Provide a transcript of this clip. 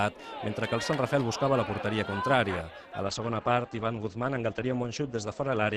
mentre que el Sant Rafel buscava la porteria contrària. A la segona part, Ivan Guzmán engaltaria un bon xut des de fora l'àrea